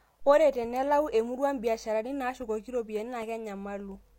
Ore enalau emurua imbiasharani naashukoki iropiyiani naa ekenyamalu